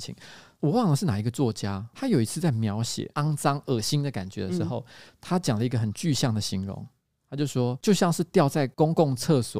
情，我忘了是哪一个作家，他有一次在描写肮脏恶心的感觉的时候，他讲了一个很具象的形容，他就说就像是掉在公共厕所